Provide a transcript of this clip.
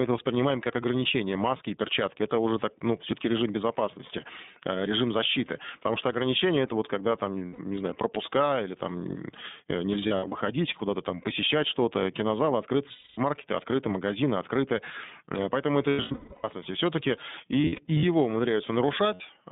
это воспринимаем как ограничение. Маски и перчатки, это уже так, ну, все-таки режим безопасности, э, режим защиты. Потому что ограничения – это вот когда там, не знаю, пропуска или там э, нельзя выходить куда-то там, посещать что-то, кинозалы открыты, супермаркеты открыты, магазины открыты. Э, поэтому это режим безопасности. Все-таки и, и его умудряются нарушать.